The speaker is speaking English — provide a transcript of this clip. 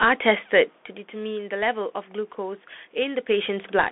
are tested to determine the level of glucose in the patient's blood